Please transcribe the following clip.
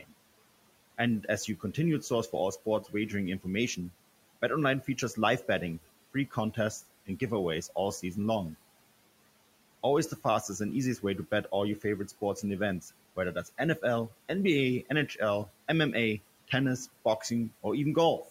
And as your continued source for all sports wagering information, BetOnline features live betting, free contests, and giveaways all season long. Always the fastest and easiest way to bet all your favorite sports and events, whether that's NFL, NBA, NHL, MMA, tennis, boxing, or even golf.